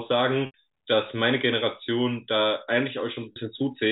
sagen, dass meine Generation da eigentlich euch schon so ein bisschen zuzählt,